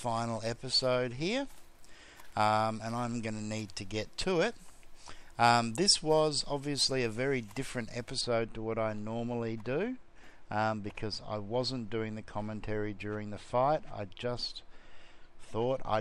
final episode here, um, and I'm going to need to get to it. Um, this was obviously a very different episode to what I normally do um, because I wasn't doing the commentary during the fight. I just thought I'd